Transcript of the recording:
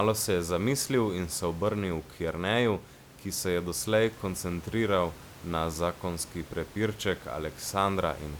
se je zamislil in se obrnil k Jerneju, ki se je doslej koncentriral na zakonski prepirček Aleksandra in